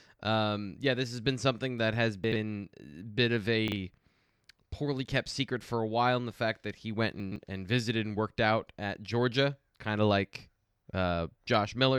Um, yeah, this has been something that has been a uh, bit of a poorly kept secret for a while and the fact that he went and, and visited and worked out at Georgia, kind of like uh, Josh Miller,